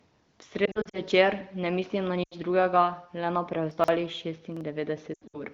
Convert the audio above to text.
V sredo zvečer ne mislim na nič drugega, le na preostalih šestindevetdeset ur.